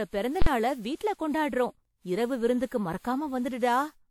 பொறந்த நாள வீட்டுல கொண்டாடறோம்... இரவு விருந்துக்கு மறக்காம வந்துடுடா.